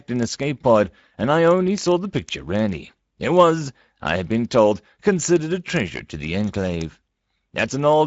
an escape pod, and I only saw the picture rarely. It was, I had been told, considered a treasure to the Enclave. That's an old